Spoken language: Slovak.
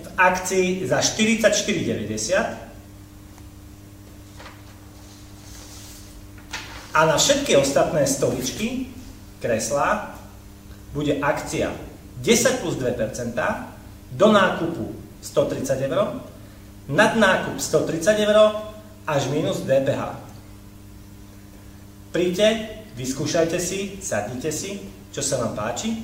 v akcii za 44,90 a na všetky ostatné stoličky, kreslá, bude akcia 10 plus 2 do nákupu 130 eur, nad nákup 130 eur až minus DPH. Príďte, vyskúšajte si, sadnite si, čo sa vám páči